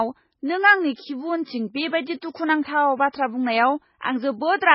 नों आंनि खिबु उनथिं बेबायदि दुखु नांथाव बाथ्रा बुंनायाव आं जोबोद